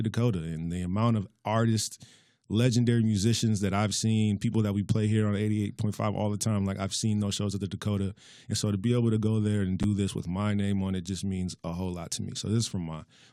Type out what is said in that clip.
Dakota, and the amount of artists, legendary musicians that I've seen, people that we play here on 88.5 all the time, like I've seen those shows at the Dakota. And so to be able to go there and do this with my name on it just means a whole lot to me. So this is from my,